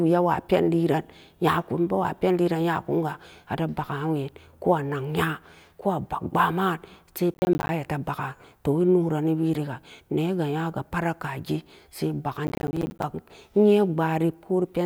penlieran nyakun nbewa nyakun-ga ate baga'anwen koh anaknya ko abag kpbama'an sai penbaan iyate baga'an to enorani wiiriga neega nya-ge par-ra kagi sai baganden wii bag-nyebari pori